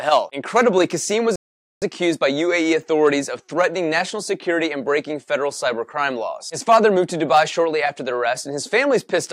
hell. Incredibly, Cassim was accused by UAE authorities of threatening national security and breaking federal federal cybercrime laws. His father moved to Dubai shortly after the arrest, and his family's pissed